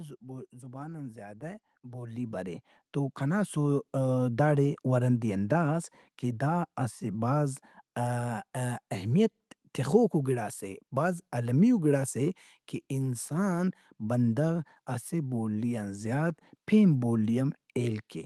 زبو- زبان ان زیادہ بولی برے تو کنا سو-ا- داڑے ورندی ہندا اس کہ دا اسہ بھاز اہمیت تخوکو گِڑاس اے۔ بھاز المیئو گِڑاس اے کہ انسان، بندغ اسہ بولی ان زیات پین بولی ہم ہیل کے